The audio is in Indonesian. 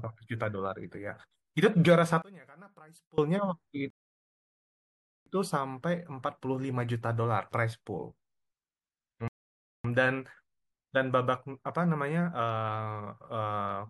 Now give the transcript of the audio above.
18 juta dolar itu ya itu juara satunya karena prize poolnya waktu itu sampai 45 juta dolar prize pool Hmm, dan dan babak apa namanya eh eh,